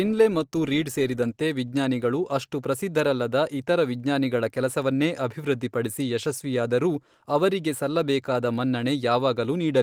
Finlay ಮತ್ತು Reid ಸೇರಿದಂತೆ ವಿಜ್ಞಾನಿಗಳು, ಅಷ್ಟು ಪ್ರಸಿದ್ಧರಲ್ಲದ ಇತರ ವಿಜ್ಞಾನಿಗಳ ಕೆಲಸವನ್ನೇ ಅಭಿವೃದ್ಧಿಪಡಿಸಿ ಯಶಸ್ವಿಯಾದರೂ ಅವರಿಗೆ ಸಲ್ಲಬೇಕಾದ ಮನ್ನಣೆ ಯಾವಾಗಲೂ